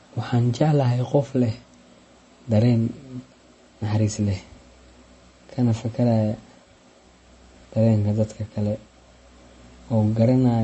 Waxaan jeclahay qof leh dareen naxariis leh, kana fakaraya dareenka dadka kale, oo garanaya